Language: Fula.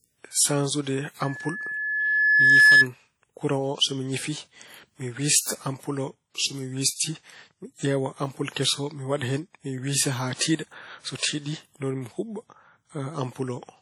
saanjude ampul, mi ñifan kuraŋ o. So mi ñifii, mi wiista ampul o. So mi wiisti, mi ƴeewa ampul keso o, mi waɗa hen. Mi wiisa haa tiiɗa. So tiiɗi, ni woni mi huɓɓa ampul o.